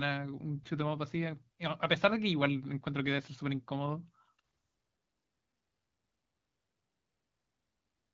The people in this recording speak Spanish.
un shoot 'em up así. A a pesar de que igual encuentro que debe ser súper incómodo.